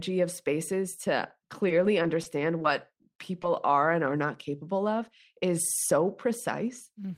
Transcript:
of spaces, to clearly understand what people are and are not capable of is so precise